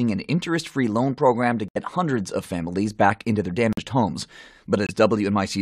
an interest free loan program to get hundreds of families back into their damaged homes. But as WNYC's